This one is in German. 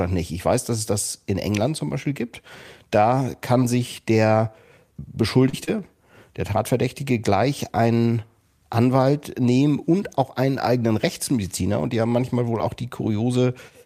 nicht. Ich weiß, dass es das in England zum Beispiel gibt. Da kann sich der Beschuldigte, der Tatverdächtige, gleich einen Anwalt nehmen und auch einen eigenen Rechtsmediziner. Und die haben manchmal wohl auch die kuriose